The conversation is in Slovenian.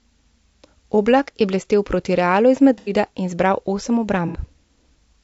Oblak je blestel proti Realu iz Madrida in zbral osem obramb.